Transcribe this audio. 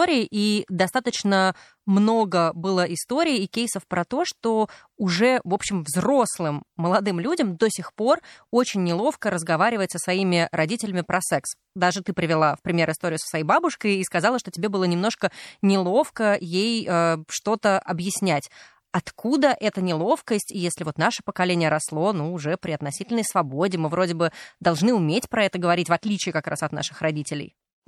истории, и достаточно много было историй и кейсов про то, что уже, в общем, взрослым молодым людям до сих пор очень неловко разговаривать со своими родителями про секс. Даже ты привела в пример историю со своей бабушкой и сказала, что тебе было немножко неловко ей э, что-то объяснять откуда эта неловкость, и если вот наше поколение росло, ну, уже при относительной свободе, мы вроде бы должны уметь про это говорить, в отличие как раз от наших родителей.